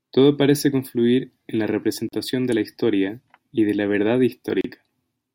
Todo parece confluir en la representación de la Historia y de la Verdad histórica.